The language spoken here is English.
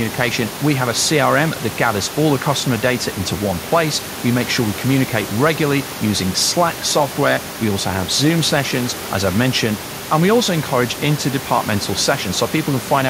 communication. We have a CRM that gathers all the customer data into one place. We make sure we communicate regularly using Slack software. We also have Zoom sessions, as I've mentioned, and we also encourage interdepartmental sessions so people can find